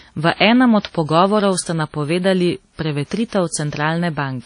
V enem od pogovorov ste napovedali prevetritev centralne banke.